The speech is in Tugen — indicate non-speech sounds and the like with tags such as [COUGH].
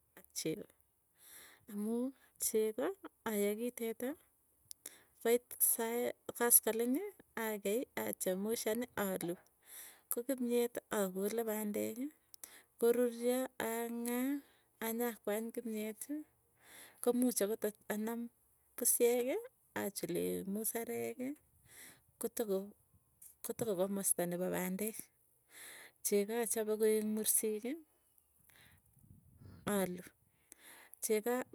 ak chego amuu chegoo ayakii teta koit sait kaskoleng'i akei achamushani aluu, ko kimyeti akole pandeki koruryo ang'aa anyakwany kimyeti komuuch akot anam pusyeki, achule musereki, kotokokomasta nepa pandek. Chego achape koek mursiki [NOISE] aluu. Chego